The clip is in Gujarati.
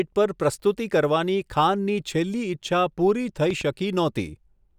પર પ્રસ્તુતિ કરવાની ખાનની છેલ્લી ઈચ્છા પૂરી થઈ શકી નહોતી.